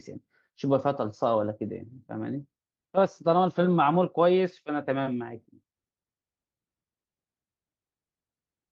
يعني مش يبقى فيها تلصقة ولا كده يعني فاهماني بس طالما الفيلم معمول كويس فأنا تمام معاك